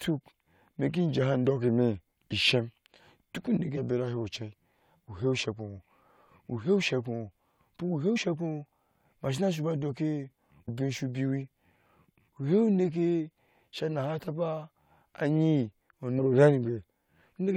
ke jehee adɔɔkemi ishem duku nikehɛɛ bera he cher ahɛ shekpeyɔɔ duku he shekpeyɔɔ ma shina doko ubi so bemi uhɛ unikeye anahɛ yin onah raitni yɔɔ. unike